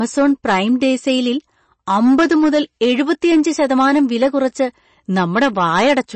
Amazon prime day സെയിലിൽ അമ്പത്‌ മുതൽ എഴുപത്തിയഞ്ച് ശതമാനം വില കുറച്ചു നമ്മടെ വായടച്ചു.